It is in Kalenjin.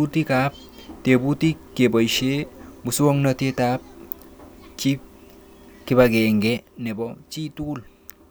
walutik ab tebutik kepoishe muswognatet ab kipag�ng'e nepo chii tugul